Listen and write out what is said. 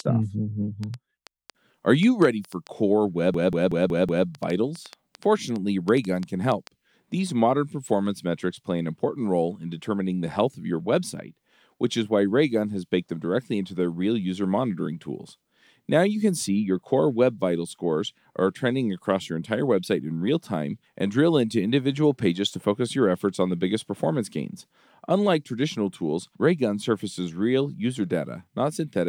stuff mm-hmm, mm-hmm. are you ready for core web vitals Fortunately, Raygun can help. These modern performance metrics play an important role in determining the health of your website, which is why Raygun has baked them directly into their real user monitoring tools. Now you can see your core Web Vital scores are trending across your entire website in real time and drill into individual pages to focus your efforts on the biggest performance gains. Unlike traditional tools, Raygun surfaces real user data, not synthetic,